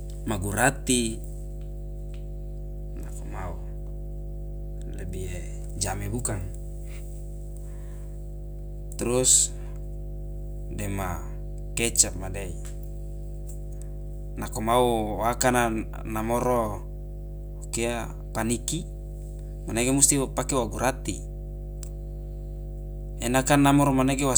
ma gurati nako mau lebi ijame bukang trus dema kecap madei nako mau woakana namoro kia paniki manege musti opake ogurati ena kan namoro manege wa